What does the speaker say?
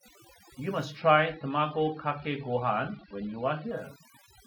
you must try Tamago Kake Gohan when you are here